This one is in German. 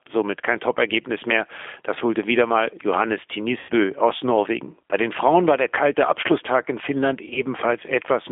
somit kein Top-Ergebnis mehr. Das holte wieder mal Johannes Tinisbö aus Norwegen. Bei den Frauen war der kalte Abschlusstag in Finnland ebenfalls etwas